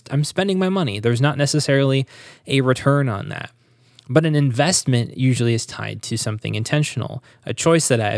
I'm spending my money. There's not necessarily a return on that. But an investment usually is tied to something intentional, a choice that I